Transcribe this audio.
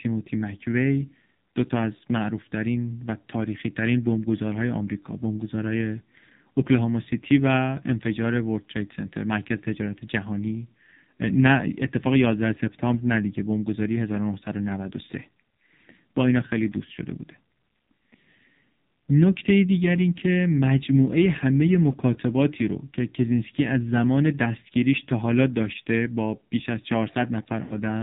تیموتی مکوی دو تا از معروفترین و تاریخی ترین بمبگذارهای آمریکا بمبگذارهای اوکلاهاما سیتی و انفجار ورد ترید سنتر مرکز تجارت جهانی نه اتفاق 11 سپتامبر نه دیگه بمبگذاری 1993 با اینا خیلی دوست شده بوده نکته دیگر این که مجموعه همه مکاتباتی رو که کزینسکی از زمان دستگیریش تا حالا داشته با بیش از 400 نفر آدم